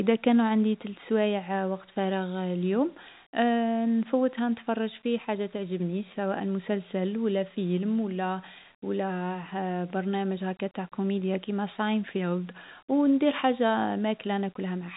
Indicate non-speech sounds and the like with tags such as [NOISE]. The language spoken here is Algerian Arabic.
اذا كانو عندي تلت سوايع وقت فراغ اليوم، [HESITATION] نفوتها نتفرج في حاجة تعجبني، سواء مسلسل و لا فيلم و لا و لا [HESITATION] برنامج هاكا تاع كوميديا كيما ساينفلد. او نيدر حاجة ماكلة ناكلها مع